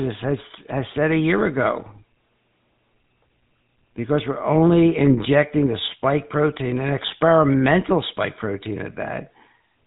has, has said a year ago. Because we're only injecting the spike protein, an experimental spike protein at that,